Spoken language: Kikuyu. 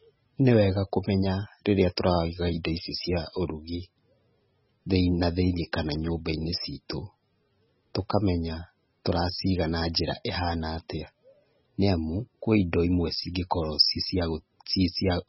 nĩwega kũmenya rĩrĩa tũraiga indo ici cia ũrũgi na thĩiniĩ kana nyamba-inĩ citũ. Tũkamenya tũraciga na njĩra ihana atĩa. Nĩ amũ kwĩ indo imwe cingĩkorwo cicia